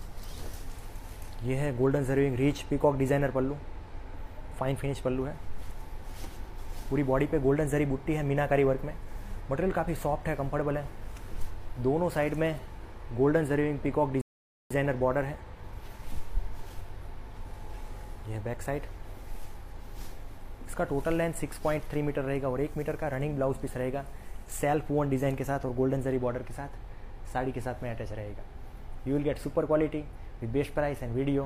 यह है गोल्डन जरविंग rich peacock designer pallu fine finish pallu है पूरी बॉडी पे गोल्डन जरी बुट्टी है मीनाकारी वर्क में मटेरियल काफ़ी सॉफ्ट है कंफर्टेबल है दोनों साइड में गोल्डन जरविंग पीकॉक डिज़ाइनर बॉर्डर है यह बैक साइड इसका टोटल लेंथ 6.3 मीटर रहेगा और एक मीटर का रनिंग ब्लाउज पीस रहेगा सेल्फ वन डिज़ाइन के साथ और गोल्डन जरी बॉर्डर के साथ साड़ी के साथ में अटैच रहेगा you will get super quality with best price and video